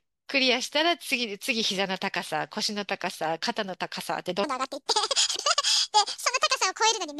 クリアしたら次、次膝の高さ、腰の高さ、肩の高さってどんどん上がっていって、で、その高さを超えるのにめ